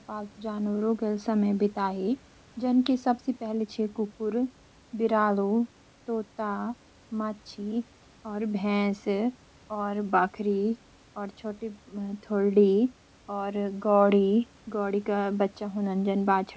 पालतू जानवरों दगड़ी समय बिताई जन की सबसी पहली छ कुकुर, बीरालु, तोता, मच्छी, और भैंस, भाखरी, छोटी थोलड़ी और गोडी, गौडी का बच्चा हों दन जन बछड़ी